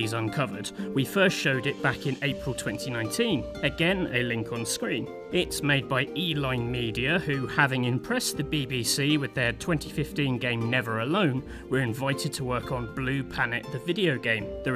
Uncovered. We first showed it back in April 2019, again a link on screen. It's made by E-Line Media, who, having impressed the BBC with their 2015 game Never Alone, were invited to work on Blue Planet the video game. The